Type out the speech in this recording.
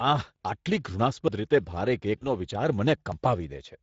આહ, આટલી ઘૃણાસ્પદ રીતે ભારે કેકનો વિચાર મને કંપાવી દે છે.